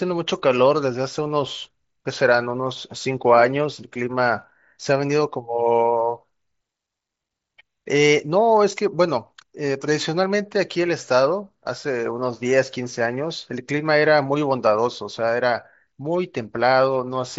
haciendo mucho calor desde hace unos, ¿qué serán? Unos cinco años. El clima se ha venido como Eh, no, es que, bueno, eh, tradicionalmente aquí el estado, hace unos 10, 15 años, el clima era muy bondadoso, o sea, era muy templado, no hacía